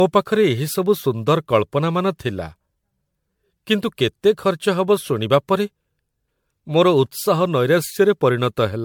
ମୋ ପାଖରେ ଏହିସବୁ ସୁନ୍ଦର କଳ୍ପନାମାନ ଥିଲା, କିନ୍ତୁ କେତେ ଖର୍ଚ୍ଚ ହେବ ଶୁଣିବା ପରେ, ମୋର ଉତ୍ସାହ ନୈରାଶ୍ୟରେ ପରିଣତ ହେଲା।